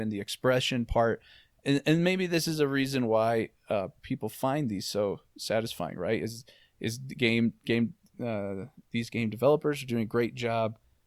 the expression part and, and maybe this is a reason why uh, people find these so satisfying, right? Is is game game uh, these game developers are doing a great job